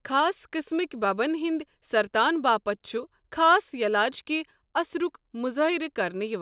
خاص قٕسمٕكہِ بببن ہندِ سرتان باپتھ چھُ خاص یلاجِکہِ اثرُک مظٲہرٕ کرنہٕ